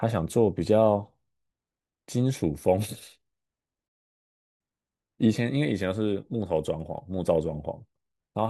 他想做比较金属风，以前因为以前是木头装潢、木造装潢，然后